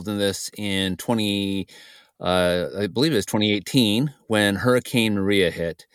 in this in 20, uh, I believe it was 2018 when Hurricane Maria hit.